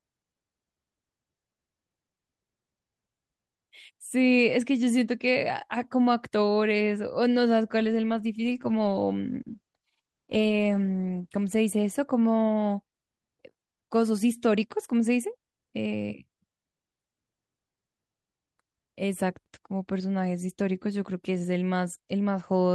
Sí, es que yo siento que a- a- como actores, o no sabes cuál es el más difícil, como, mm, eh, mm, ¿cómo se dice eso? Como cosas históricos, ¿cómo se dice? Eh, exacto, como personajes históricos, yo creo que ese es el más, el más jodo